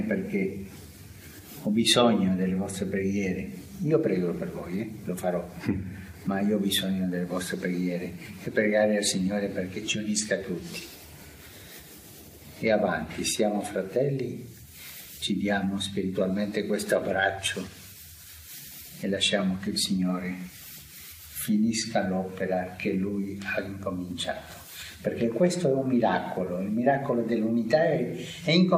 perché ho bisogno delle vostre preghiere. Io prego per voi, eh? lo farò, ma io ho bisogno delle vostre preghiere e pregare al Signore perché ci unisca tutti. E avanti, siamo fratelli, ci diamo spiritualmente questo abbraccio e lasciamo che il Signore finisca l'opera che Lui ha incominciato perché questo è un miracolo, il miracolo dell'unità è, è